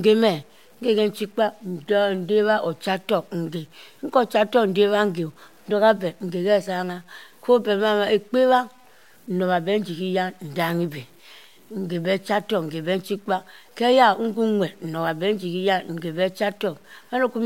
nkhe meh. Nkheke nchikpa, nnan dep ochatok nkhe. Nka ochatok ndebha nkhe o, ntoha veh inkhe ghesangha. Nkhok beh ma maa khekpebha nnobha beh nji hii iyan. nsanghibi. Nkhe beh ochatok nkhe beh nchikpaa. Heya o nkhun nwerr nnobha beh nji hyan nkhe beh chatok. mando kwu